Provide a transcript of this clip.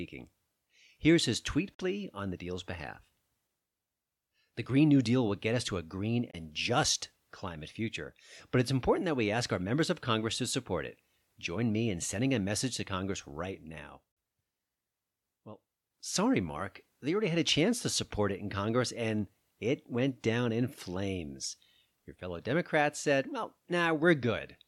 speaking. Here's his tweet plea on the deal's behalf. The Green New Deal will get us to a green and just climate future, but it's important that we ask our members of Congress to support it. Join me in sending a message to Congress right now. Well, sorry, Mark. They already had a chance to support it in Congress, and it went down in flames. Your fellow Democrats said, well, nah, we're good.